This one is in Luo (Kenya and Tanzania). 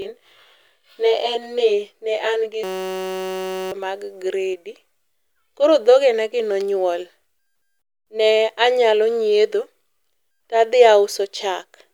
en ni ne an gi mag gredi, koro dhoge na gi ne onyuol ,ne anyalo nyiedho to adhi auso chak.